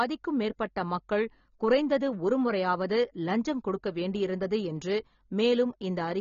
பாதிக்கும் மேற்பட்ட மக்கள் குறைந்தது ஒரு முறையாவது லஞ்சம் கொடுக்க வேண்டியிருந்தது என்று மேலும் இந்த